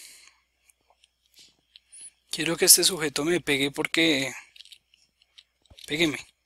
Quiero que este sujeto me pegue porque... Pégueme.